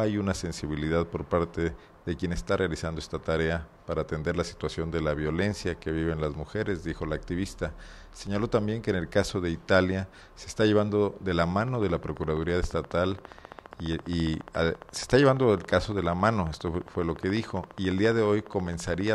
hay una sensibilidad por parte de quien está realizando esta tarea para atender la situación de la violencia que viven las mujeres, dijo la activista. Señaló también que en el caso de Italia se está llevando de la mano de la Procuraduría Estatal y, se está llevando el caso de la mano, esto fue lo que dijo, y el día de hoy comenzaría